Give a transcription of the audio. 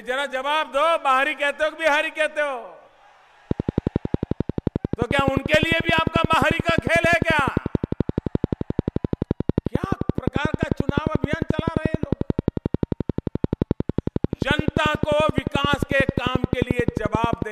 जरा जवाब दो बाहरी कहते हो कि बिहारी कहते हो तो क्या उनके लिए भी आपका बाहरी का खेल है क्या क्या प्रकार का चुनाव अभियान चला रहे हैं लोग जनता को विकास के काम के लिए जवाब